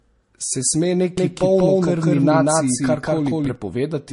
Se sme neki polnokrvni naciji karkoli prepovedati?